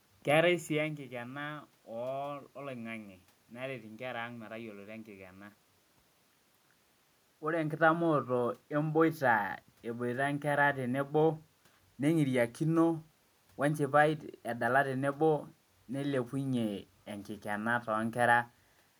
Keetae sii enkikena oloingange neret nkera ang matayiolo enkikena .Ore enkitamooto emboita emboita nkera tenebo, nengiriakino wenchipai edala tenebo, nilepunye enkikena toonkera